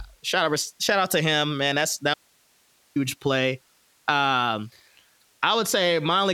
shout out, shout out to him, man. That's that huge play. Um, I would say my only